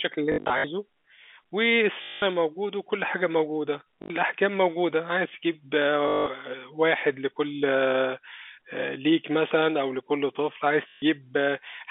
الشكل اللي انت عايزه والسعر موجود وكل حاجة موجودة والأحجام موجودة عايز تجيب آه، واحد لكل آه، آه، ليك مثلا او لكل طفل عايز تجيب آه،